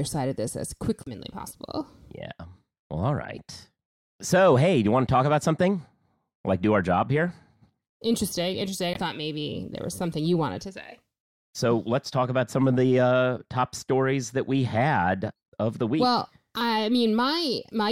side of this as quickly humanly possible. Yeah. Well, all right. So, hey, do you want to talk about something? Like do our job here? Interesting, interesting. thought maybe there was something you wanted to say. So let's talk about some of the uh, top stories that we had of the week. Well, I mean, my my